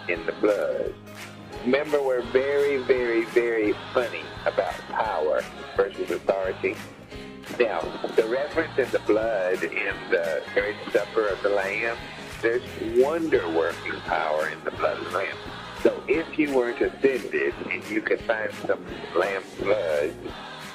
in the blood remember we're very, very, very funny about power versus authority. Now, the reference in the blood in the great supper of the Lamb, there's wonder-working power in the blood of the Lamb. So if you weren't offended and you could find some lamb blood,